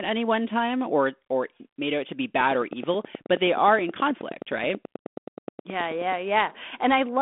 any one time or or made out to be bad or evil but they are in conflict right yeah, yeah, yeah. And I